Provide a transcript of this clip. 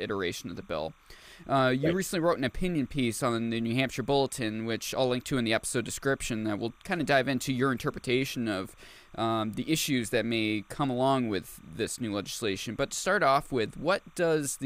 iteration of the bill. Uh, you right. recently wrote an opinion piece on the New Hampshire Bulletin, which I'll link to in the episode description, that will kind of dive into your interpretation of um, the issues that may come along with this new legislation. But to start off with, what does